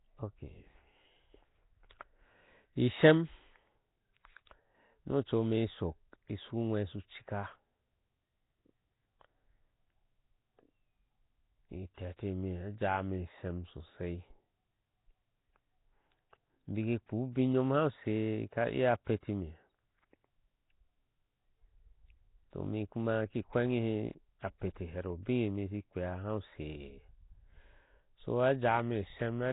Ishem nu ochue ime ishiin shok inshu uŋwei shu ckika. itete eme a jawi ime isem sosai a bakin kpuu ubiŋ nyoom hau sheye aka iya a peti ime toh ime kuma kin hweghi he a pete hero ubiŋ eme shin keea i hau sheye a jawi ime ishem